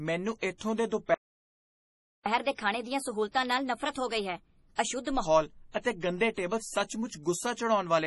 ਮੈਨੂੰ ਇੱਥੋਂ ਦੇ ਦੁਪਹਿਰ ਦੇ ਖਾਣੇ ਦੀਆਂ ਸਹੂਲਤਾਂ ਨਾਲ ਨਫ਼ਰਤ ਹੋ ਗਈ ਹੈ ਅਸ਼ੁੱਧ ਮਾਹੌਲ ਅਤੇ ਗੰਦੇ ਟੇਬਲ ਸੱਚਮੁੱਚ ਗੁੱਸਾ ਚੜ੍ਹਾਉਣ ਵਾਲੇ